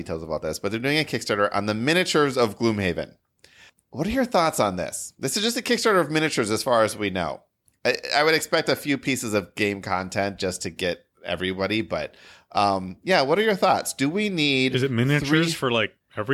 details about this, but they're doing a Kickstarter on the miniatures of Gloomhaven. What are your thoughts on this? This is just a Kickstarter of miniatures, as far as we know. I, I would expect a few pieces of game content just to get everybody, but um, yeah, what are your thoughts? Do we need Is it miniatures three- for like